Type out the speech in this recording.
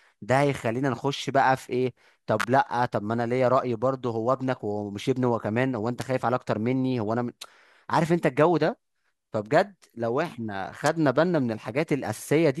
ده هيخلينا نخش بقى في ايه طب لا طب ما انا ليا رأي برضه هو ابنك وهو مش ابني هو كمان هو انت خايف عليه اكتر مني هو انا م- عارف انت الجو ده فبجد لو احنا خدنا بالنا من الحاجات الاساسيه دي